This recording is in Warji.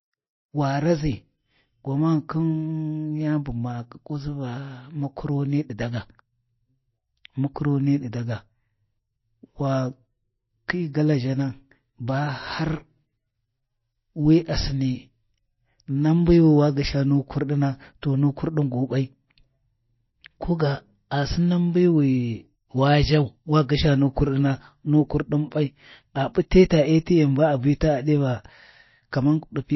Wa raʒi gwamani khin yani buma ƙiƙƙisu va makuruni ni ɗi daga, makuruni ni ɗi daga, wa khi galaʒhana ba har wi a sini Lambi wi wa gyisha nu kurɗina to nu kurɗin gu ɓai, ko ga a sin nambi wi wa ʒhau wa gyisha nu kurɗina nu kurɗin, ɓai, a p’u te ta ATM ba a biti a ɗi va kaman ɗi